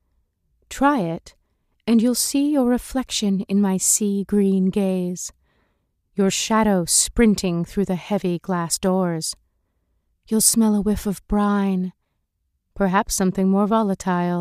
Try it, and you'll see your reflection in my sea green gaze, your shadow sprinting through the heavy glass doors. You'll smell a whiff of brine, perhaps something more volatile.